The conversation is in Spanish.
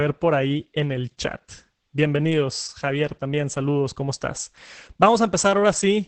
saber por ahí en el chat. Bienvenidos, Javier también, saludos, ¿cómo estás? Vamos a empezar ahora sí